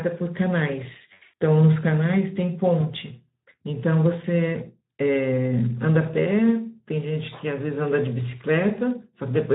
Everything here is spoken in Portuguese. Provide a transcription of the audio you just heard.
por canais. Então, nos canais tem ponte. Então, você é, anda a pé, tem gente que às vezes anda de bicicleta, só que depois